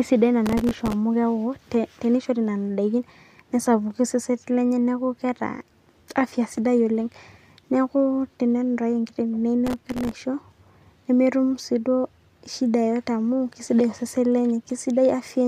kisidan nena kishu, amu tenishori nena daikin, nesapuku osesen lenye, neeku keeta afya sidai oleng. neeku tenenutayu enkiteng' neyieu neisho, nemetum shida yeyote amu kisidai osesen lenye, sidai afya enye,